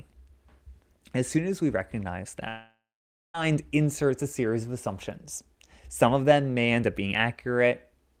as soon as we recognize that, mind inserts a series of assumptions some of them may end up being accurate,